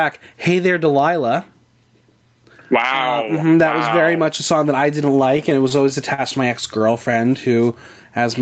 Back." Hey there, Delilah. Wow. Uh, mm-hmm, that wow. was very much a song that I didn't like, and it was always attached to my ex girlfriend, who, as